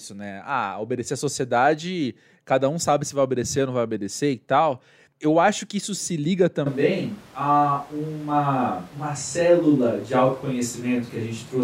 isso, né? Ah, obedecer à sociedade, cada um sabe se vai obedecer ou não vai obedecer e tal. Eu acho que isso se liga também a uma, uma célula de autoconhecimento que a gente trouxe